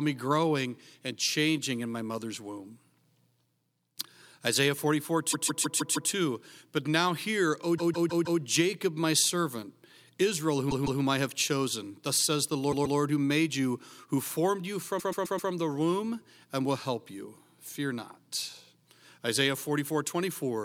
me growing and changing in my mother's womb. Isaiah 44 2. But now hear, O Jacob, my servant, Israel, whom I have chosen. Thus says the Lord who made you, who formed you from the womb, and will help you. Fear not. Isaiah 44 24.